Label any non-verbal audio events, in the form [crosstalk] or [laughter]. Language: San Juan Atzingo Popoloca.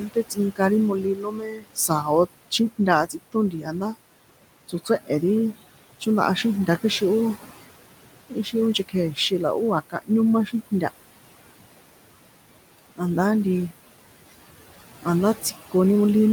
ante tsꞌinka ri molino mé sa̱o xíjnta tsꞌiṭón nti̱a ndá tsochréhe̱ ri [hesitation] chóndahya xíjnta kixin ó nchekjeexin la ó a kanhño má xíjnta, a̱ndá ntiii, a̱ndá tsikoni molino